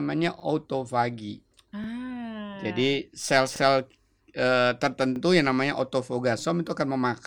namanya autofagi. Ah. Jadi sel-sel uh, tertentu yang namanya autofogasom itu akan memakan